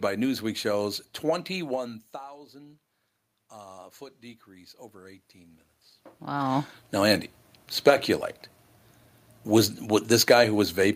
by Newsweek shows 21,000 uh, foot decrease over 18 minutes. Wow. Now, Andy, speculate. Was, was this guy who was vaping